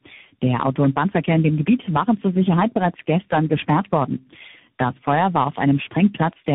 Der Auto- und Bahnverkehr in dem Gebiet waren zur Sicherheit bereits gestern gesperrt worden. Das Feuer war auf einem Sprengplatz der